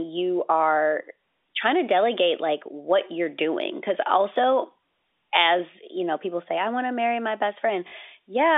you are trying to delegate like what you're doing because also as you know people say i want to marry my best friend yeah